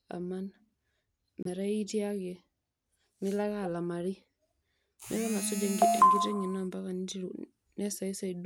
aman metaa itii ake miloake alamari niloake asuj enkiteng' ino mpaka neiteru nesaisai